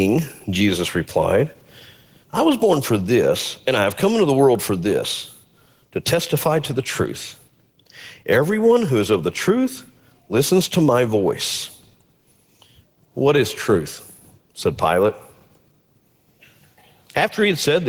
Jesus replied. I was born for this, and I have come into the world for this, to testify to the truth. Everyone who is of the truth listens to my voice. What is truth? said Pilate. After he had said